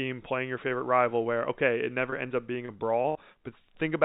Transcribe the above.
team playing your favorite rival where okay it never ends up being a brawl but think about